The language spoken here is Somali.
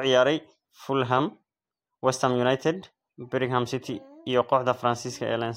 ciyaaray Fulham, West Ham United, Birmingham City iyo kooxda Faransiiska ee Lens.